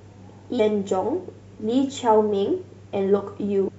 Yee Jenn Jong Lee Chiaw Meng and Loke Yew